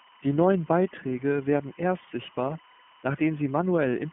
Die neuen Beiträge werden erst sichtbar, nachdem sie manuell